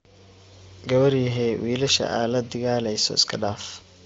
Gawaryahee wilasha aa ladigaleyso iskadaaf.